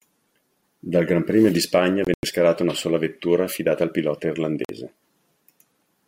Dal Gran Premio di Spagna venne schierata una sola vettura affidata al pilota irlandese.